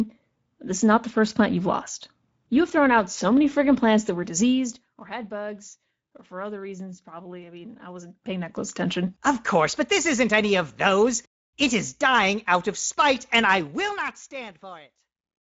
but this is not the first plant you've lost. You have thrown out so many friggin' plants that were diseased or had bugs or for other reasons, probably. I mean, I wasn't paying that close attention. Of course, but this isn't any of those. It is dying out of spite, and I will not stand for it.